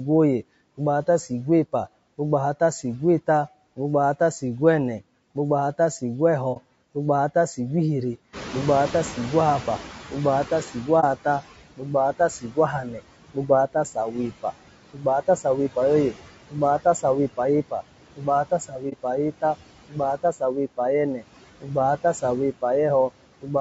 sigweta, gbogbo ahata sigwene, gbogbo ahata sigweho, gbogbo ahatagbogbo ahata sigwihiri, gbogbo ahata sigwahapa, gbogbo ahata sigwahata, gbogbo ahata sigwahane, gbogbo ahata sawepa, gbogbo ahata sawepa ayoye, gbogbo ahata sawepa ayepa, gbogbo ahata sawepa ayeta, gbogbo ahata sawepa ayene, gbogbo ahata sawepa ayeho, gbogbo